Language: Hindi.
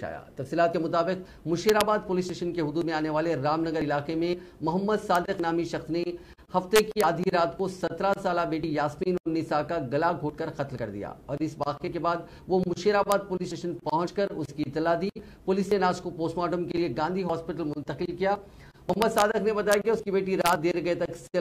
आया तफसीत के मुताबिक मुशीराबाद पुलिस स्टेशन के हदूद में आने वाले रामनगर इलाके में मोहम्मद सादक नामी शख्स ने हफ्ते की आधी रात को सत्रह साल बेटी यास्मीन उन्नीसा का गला कर कत्ल कर दिया और इस वाक्य के बाद वो मुशीराबाद पुलिस स्टेशन पहुंचकर उसकी इतला दी पुलिस ने नाज को पोस्टमार्टम के लिए गांधी हॉस्पिटल मुंतकिल किया मोहम्मद सादक ने बताया कि उसकी बेटी रात देर गए तक सेल